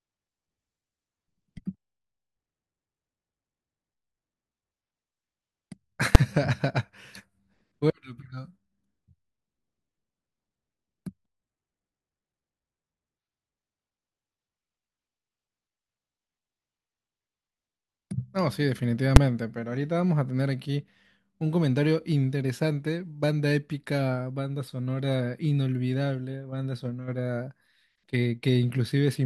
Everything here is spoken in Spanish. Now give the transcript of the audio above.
Bueno, No, sí, definitivamente, pero ahorita vamos a tener aquí un comentario interesante, banda épica, banda sonora inolvidable, banda sonora que, que inclusive sin